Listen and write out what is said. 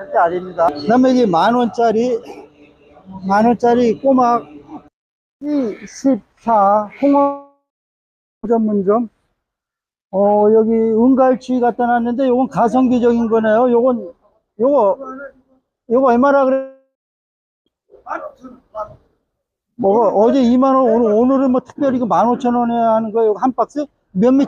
때 아닙니다 그 다음에 이게 만원짜리 만원짜리 꼬막 E14 홍어 전문점. 어, 여기 은갈치 갖다 놨는데 요건 가성비적인 거네요. 요건, 요거, 요거 얼마라 그랬어요, 뭐 어제 2만원, 오늘, 오늘은 뭐 특별히 그 15,000원에 하는 거예요. 한 박스? 몇